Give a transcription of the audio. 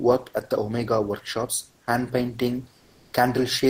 worked at the Omega Workshops, hand-painting candle-shades